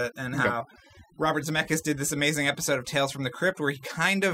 and how. Robert Zemeckis did this amazing episode of Tales from the Crypt where he kind of